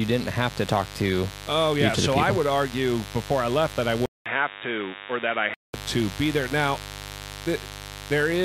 didn't have to talk to. Oh yeah, so I would argue before I left that I wouldn't have to, or that I had to be there. Now, th- there